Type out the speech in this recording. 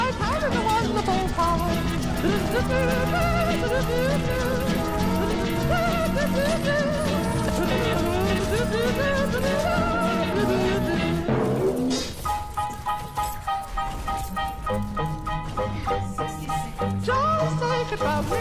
having a wonderful time. i Paris